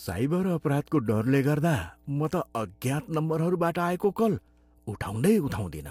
Cyber अपराधको डरले गर्दा म त अज्ञात नम्बरहरूबाट आएको कल उठाउँदै उठाउँदिनँ।